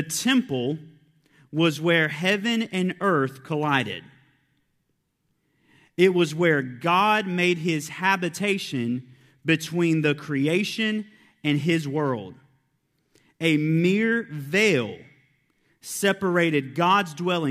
temple was where heaven and earth collided. It was where God made his habitation between the creation and his world. A mere veil separated God's dwelling